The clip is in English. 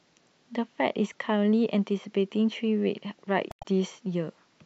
the fed is currently anticipating three rate rides this year